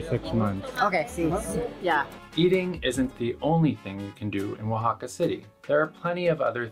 six months. Okay, see, yeah. Eating isn't the only thing you can do in Oaxaca City. There are plenty of other